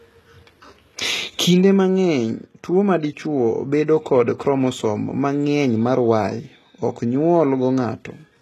Kinde mang'eny, tuo ma dichwo bedo kod kromosom mang'eny mar Y ok nyuol go ng'ato